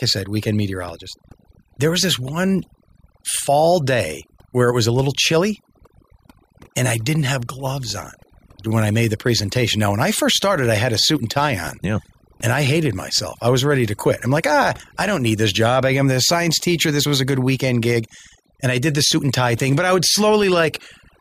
I said, weekend meteorologist. There was this one fall day where it was a little chilly, and I didn't have gloves on when I made the presentation. Now, when I first started, I had a suit and tie on. Yeah. And I hated myself. I was ready to quit. I'm like, ah, I don't need this job. I am the science teacher. This was a good weekend gig. And I did the suit and tie thing, but I would slowly like